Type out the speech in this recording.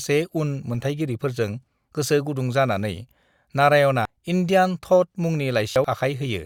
उन मोनथायगिरिफोरजों गोसो गुदुं जानानै नारायणआ इंडियन थ'ट मुंनि लाइसियाव आखाइ होयो।